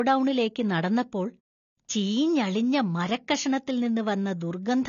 ഗോഡൌണിലേക്ക് നടന്നപ്പോൾ ചീഞ്ഞളിഞ്ഞ മരക്കഷണത്തിൽ നിന്ന് വന്ന ദുർഗന്ധം